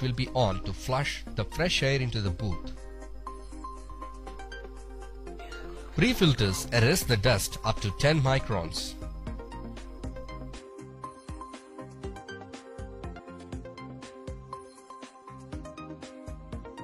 will be on to flush the fresh air into the booth. Pre-filters arrest the dust up to 10 microns.